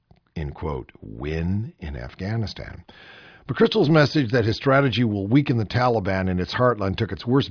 in quote, win in Afghanistan? McChrystal's message that his strategy will weaken the Taliban in its heartland took its worst